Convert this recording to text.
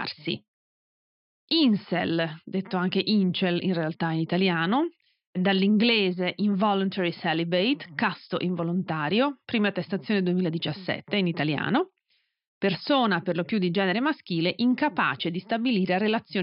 Incel, detto anche incel in realtà in italiano, dall'inglese Involuntary Celibate, mm-hmm. casto involontario, prima attestazione 2017 in italiano, persona per lo più di genere maschile incapace di stabilire relazioni